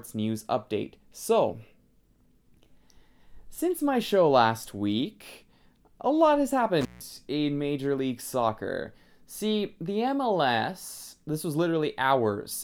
news update. So, since my show last week, a lot has happened in Major League Soccer. See, the MLS, this was literally hours